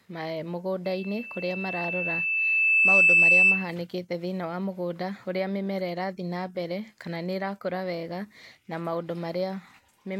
me mũgũnda-inĩ kũrĩa mararora maũndũ marĩa mahanĩkĩte thĩinĩ wa mũgũnda. Ũrĩa mĩmera ĩrathiĩ na mbere kana nĩĩrakũra wega na maũndũ marĩa